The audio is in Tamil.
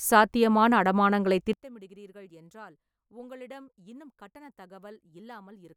சாத்தியமான அடமானங்களைத் திட்டமிடுகிறீர்கள் என்றால், உங்களிடம் இன்னும் கட்டணத் தகவல் இல்லாமல்